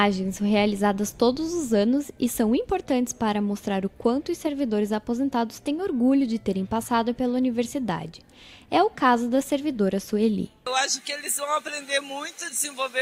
são realizadas todos os anos e são importantes para mostrar o quanto os servidores aposentados têm orgulho de terem passado pela universidade. É o caso da servidora Sueli. Eu acho que eles vão aprender muito, desenvolver